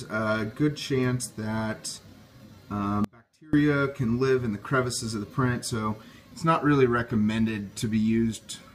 a good chance that um, bacteria can live in the crevices of the print. So it's not really recommended to be used